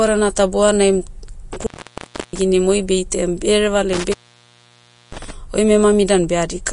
badana ta bohanaim, ginim oi beitaiam behereva laim oim hemami dan bea dikaiam.